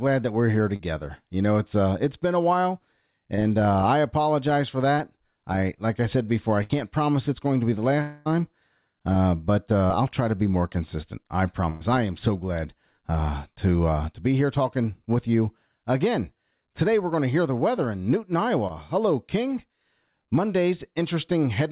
glad that we're here together. You know, it's uh, it's been a while, and uh, I apologize for that. I, like I said before, I can't promise it's going to be the last time, uh, but uh, I'll try to be more consistent. I promise. I am so glad uh, to uh, to be here talking with you again. Today we're going to hear the weather in Newton, Iowa. Hello, King. Monday's interesting